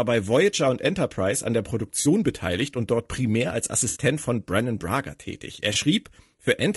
bei Voyager und Enterprise an der Produktion beteiligt und dort primär als Assistent von Brennan Braga tätig. Er schrieb für